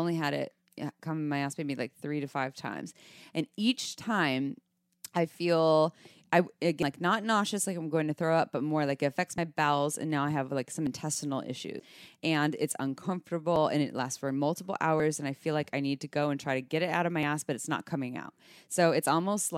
only had it come in my ass maybe like three to five times. And each time I feel I again like not nauseous like I'm going to throw up, but more like it affects my bowels and now I have like some intestinal issues. And it's uncomfortable and it lasts for multiple hours and I feel like I need to go and try to get it out of my ass, but it's not coming out. So it's almost